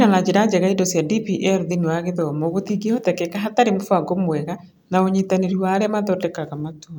na njĩra njega indo cia DPL thĩinĩ wa gĩthomo gũtingĩhoteka hatarĩ mũbango mwega na ũnyitanĩri wa arĩa mathondekaga matua.